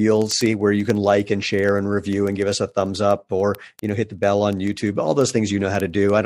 You'll see where you can like and share and review and give us a thumbs up or, you know, hit the bell on YouTube. All those things you know how to do. I